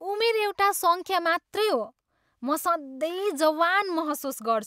उमेर एउटा सङ्ख्या मात्रै हो। म सधैँ जवान महसुस गर्छु।